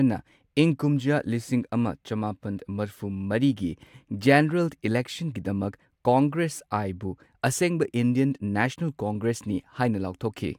ꯏꯪ ꯀꯨꯝꯖꯥ ꯂꯤꯁꯤꯡ ꯑꯃ ꯆꯃꯥꯄꯟ ꯃꯔꯤꯐꯨ ꯃꯔꯤꯒꯤ ꯖꯦꯅꯔꯦꯜ ꯏꯂꯦꯛꯁꯟꯒꯤꯗꯃꯛ ꯀꯪꯒ꯭ꯔꯦꯁ ꯑꯥꯏ ꯕꯨ ꯑꯁꯦꯡꯕ ꯏꯟꯗꯤꯌꯟ ꯅꯦꯁꯅꯦꯜ ꯀꯪꯒ꯭ꯔꯦꯁꯅꯤ ꯍꯥꯏꯅ ꯂꯥꯎꯊꯣꯛꯈꯤ꯫